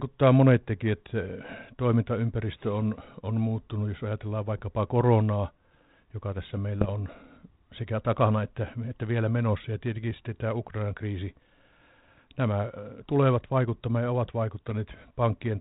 vaikuttaa monet tekijät. Eh, toimintaympäristö on, on muuttunut, jos ajatellaan vaikkapa koronaa, joka tässä meillä on sekä takana että, että vielä menossa, ja tietenkin sitten tämä Ukrainan kriisi. Nämä eh, tulevat vaikuttamaan ja ovat vaikuttaneet pankkien